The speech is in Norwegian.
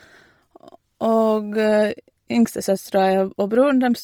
Og yngstesøstera jev og broren, dem